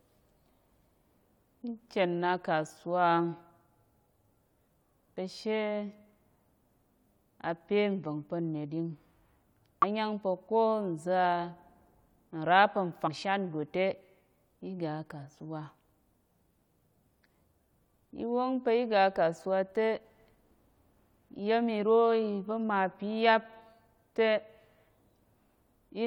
Ichen a kasuwa kashe ape nvəng pa̱ nyeɗing anyangpa̱ ko nza nra pa̱ fangshat ngote iga kasuwa. iwong pi ga kasuwate iyemiro iva̱ ma piyap te